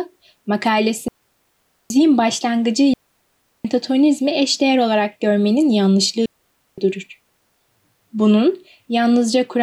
makalesinde müziğin başlangıcıyla pentatonizmi eşdeğer olarak görmenin yanlışlığı durur. Bunun yalnızca